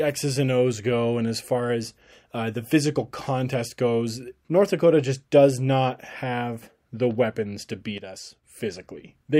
X's and O's go, and as far as uh, the physical contest goes, North Dakota just does not have the weapons to beat us physically. They